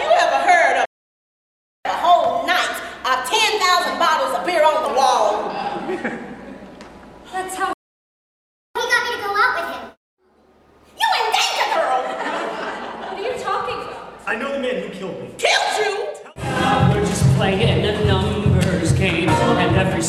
you ever heard of a whole night of 10,000 bottles of beer on the wall? That's how he got me to go out with him. You in danger, girl! what are you talking about? I know the man who killed me. Killed you? we're just playing a numbers game, and every